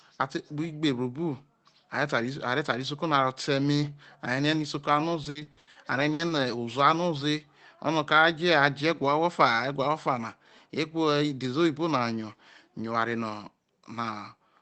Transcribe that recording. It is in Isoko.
a te kpo igbe buobu are ta ro isoko na ro ta eme are rie no isoko a noze are rie no ozo anoze oraniki aje aje egwo ahwo faho egwo ahwo ofana ye ejiwo idluze oyibo na yo go oware na